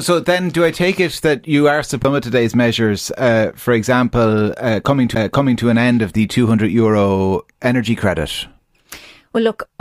so then, do I take it that you are supportive some of today's measures? Uh, for example, uh, coming to an end of the 200 euro energy credit. Well, look,